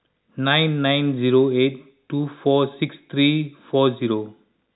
nine nine zero eight two four six three four zero